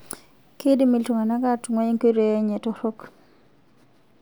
Keidim iltung'ana atung'ua nkoitoi enye torrok